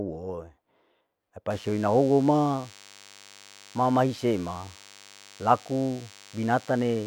owou. epasio ina owu ma mamaise ma, laku binatane